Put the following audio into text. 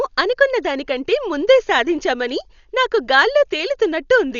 అనుకున్నదాని కంటే ముందే సాధించామని నాకు గాల్లో తేలుతున్నట్టు ఉంది!